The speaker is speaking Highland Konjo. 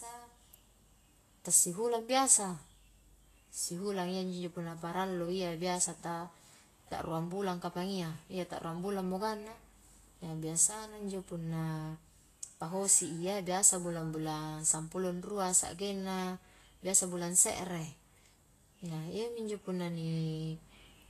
tassihulang biasa, sihulang iya jinjo punna parallo iya biasa ta ruang bulan kapang iya ta ruang bulan mo ganna, biasana injo punna pahosi iya biasa bulang-bulang sampulong rua sa'genna biasa bulan se're, na iya minjo punna ni